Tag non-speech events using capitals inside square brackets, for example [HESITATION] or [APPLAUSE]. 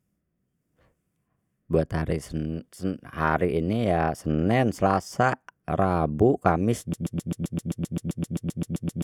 Buat hari sen [HESITATION] hari ini ya, senin selasa rabu kamis